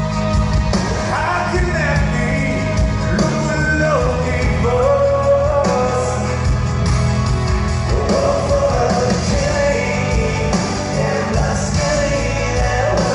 Oh.